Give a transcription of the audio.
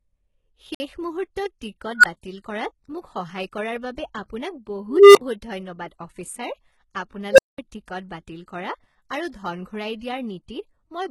শেষ মুহূৰ্তত টিকট বাতিল কৰাত মোক সহায় কৰাৰ বাবে আপোনাক বহুত বহুত ধন্যবাদ অফিচাৰ, আপোনালোকৰ টিকট বাতিল কৰা আৰু ধন ঘূৰাই দিয়াৰ নীতিত মই